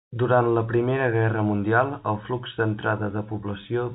Durant la Primera Guerra Mundial el flux d'entrada de població